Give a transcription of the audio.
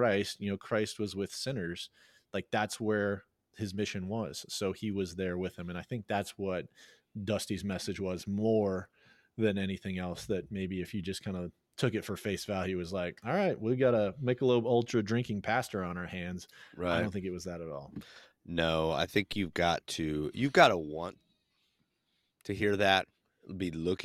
Christ you know Christ was with sinners like that's where his mission was. So he was there with him. And I think that's what Dusty's message was more than anything else. That maybe if you just kind of took it for face value, was like, all right, we got a Michelob Ultra drinking pastor on our hands. Right. I don't think it was that at all. No, I think you've got to you've got to want to hear that. Be looking